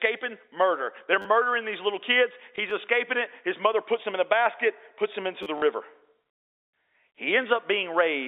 escaping murder. They're murdering these little kids. He's escaping it. His mother puts him in a basket, puts him into the river. He ends up being raised